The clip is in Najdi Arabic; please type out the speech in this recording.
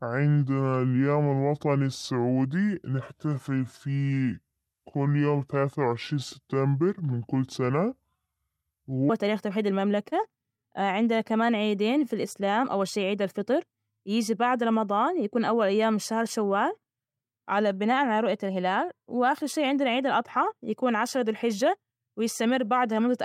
عندنا اليوم الوطني السعودي نحتفل فيه كل يوم ثلاثة وعشرين سبتمبر من كل سنة، وهو تاريخ توحيد المملكة عندنا كمان عيدين في الإسلام، أول شي عيد الفطر يجي بعد رمضان يكون أول أيام شهر شوال على بناءا على رؤية الهلال، وآخر شي عندنا عيد الأضحى يكون عشر ذو الحجة، ويستمر بعدها مدة